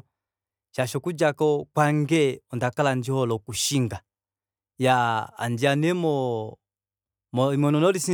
shashi okudja kwange onda kala ndihole okushinga, handiya nee moo haimono nee lisinisa